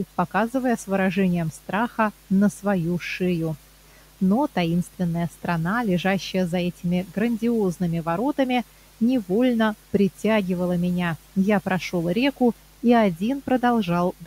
показывая с выражением страха на свою шею. Но таинственная страна, лежащая за этими грандиозными воротами, невольно притягивала меня. Я прошел реку и один продолжал